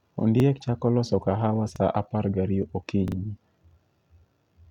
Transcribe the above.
Ondiek chako loso kahawa sa apar gariyo okinyi